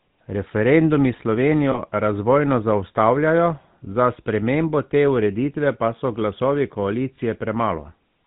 Referendumi Slovenijo razvojno zaustavljajo, za spremembo te ureditve pa so glasovi koalicije premalo.